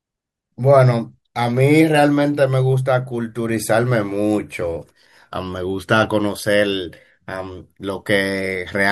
Bueno, a mí realmente me gusta culturizarme mucho. Ah, me gusta conocer am, lo que